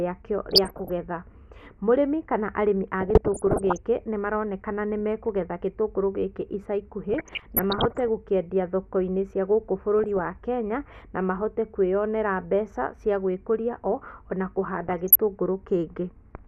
rĩakĩo rĩa kũgetha. Mũrĩmi kana arĩmi a gĩtũngũrũ gĩkĩ nĩ maronekana nĩ mekũgetha gĩtũngũrũ gĩkĩ ica ikuhĩ, na mahote gũkĩendia thoko-inĩ cia gũkũ bũrũri wa Kenya, na mahote kwĩonera mbeca cia gwĩkũria ho o na kũhanda gĩtũngũrũ kĩngĩ.